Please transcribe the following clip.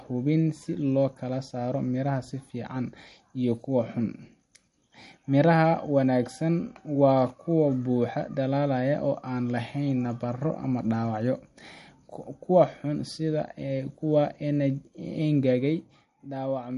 hubin si loo kala saaro miraha fiican iyo kuwa xun. Miraha wanaagsan waa kuwa buuxa, dhalaalaya, oo aan lahayn nabaro ama dhaawacyo. Kuwa xun, sida kuwa engegay, dhaawacmay,